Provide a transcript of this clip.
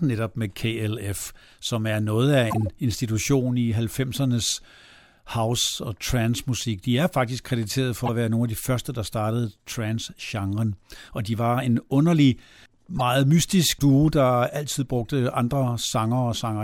netop med KLF, som er noget af en institution i 90'ernes house- og trance-musik. De er faktisk krediteret for at være nogle af de første, der startede trance-genren, og de var en underlig meget mystisk duo, der altid brugte andre sanger og